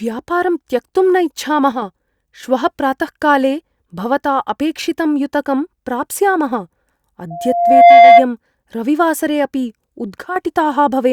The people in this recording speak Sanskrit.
व्यापारं त्यक्तुं न इच्छामः, श्वः प्रातःकाले भवता अपेक्षितं युतकं प्राप्स्यामः। अद्यत्वे तु वयं रविवासरे अपि उद्घाटिताः भवेम।